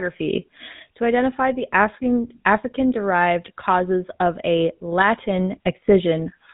to identify the African African derived causes of a Latin excision